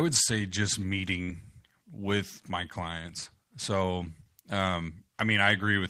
would say just meeting with my clients. So, um, I mean, I agree with